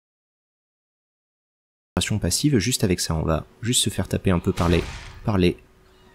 régénération passive juste avec ça. On va juste se faire taper un peu par les parler.